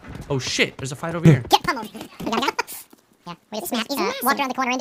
Oh shit! There's a fight over here. Get pummeled. You got a guy? yeah. We just this we map just, is uh, massive. Walked around the corner into